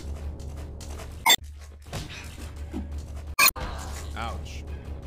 Ouch.